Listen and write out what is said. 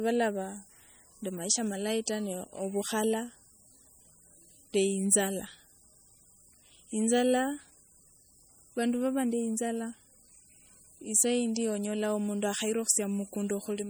balaba nde maisha malayi ta ne obukhala nde inzala. Inzala bandu baba nde inzala isaindi onyola omundu akhayirwe khutsia mumukunda khulima